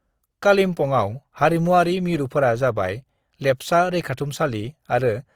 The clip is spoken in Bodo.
"कालिम्पङाव हारिमुआरि मिरुफोरा जाबाय, लेप्चा रैखाथुमसालि आरो